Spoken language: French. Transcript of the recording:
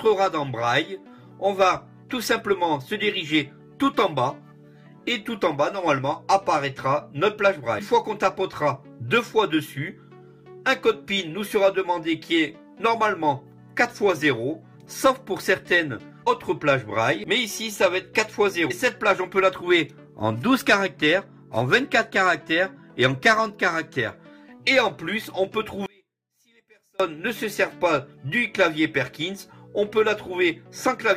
rentrera dans Braille, on va tout simplement se diriger tout en bas et tout en bas normalement apparaîtra notre plage Braille. Une fois qu'on tapotera deux fois dessus. Un code PIN nous sera demandé qui est normalement 4 x 0, sauf pour certaines autres plages braille. Mais ici, ça va être 4 fois 0. cette plage, on peut la trouver en 12 caractères, en 24 caractères et en 40 caractères. Et en plus, on peut trouver, si les personnes ne se servent pas du clavier Perkins, on peut la trouver sans clavier